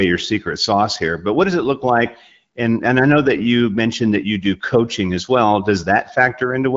your secret sauce here, but what does it look like? And and I know that you mentioned that you do coaching as well. Does that factor into